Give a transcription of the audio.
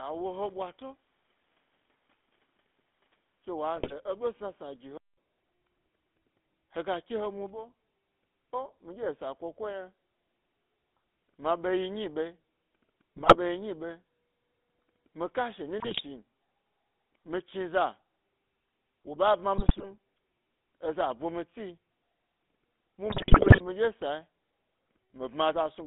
wo he ɓwato, ke waze eɓe sna sna gi he, he ga ke ha mu ɓe, oh, mi ɗye esa koko yna, ma ɓe mi ka shi nini shin mi chniza wo ɓa bma mi snu eza bumi tsi muhni mi kayi mi ɗye sayi mi bma za snu